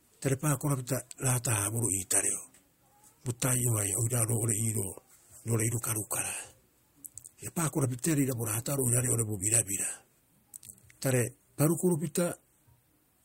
Tare paakorapita raata- haaboroo iitareo. Bo tai'o haia roira roo'ore ii roo roo'ore iiroo karukara. A paakora piteea riira bo raata'oro oiraarei bo birabira. Tare parukoropita